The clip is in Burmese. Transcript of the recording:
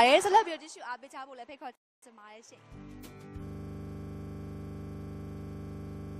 တယ်ဆက်လက်ပြီးတော့ tissue အားပေးချဖို့ဖို့လည်းဖိတ်ခေါ်ချင်ပါတယ်ရှင်ပ